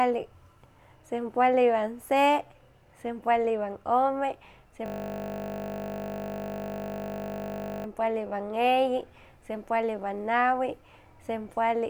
sempoalli iwan se, sempoalli iwan ome, sempoalli iwan eyi, sempoalli iwan nawi, sempoalli